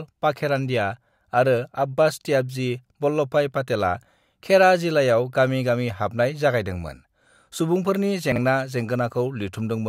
पाखेड़ानदया, आरो आब्बास त्याबजि, वल्लभभाई पाटेला खेड़ा जिलायाव गामि-गामि हाबनाय जागायदोंमोन, सुबुंफोरनि जेंना-जेंगोनाखौ लिरथुमदोंमोन